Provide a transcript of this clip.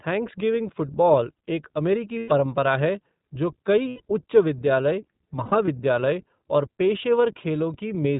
Thanksgiving football एक अमेरिकी परंपरा है जो कई उच्च विद्यालय, महाविद्यालय और पेशेवर खेलों की